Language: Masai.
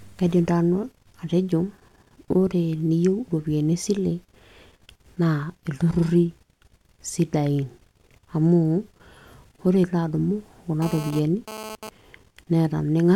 kaidim taa nanu atejo ore teniyieu iropiyiani esile naa ilturruri isidain amu ore ilo adumu kuna ropiyiani neeta ning'as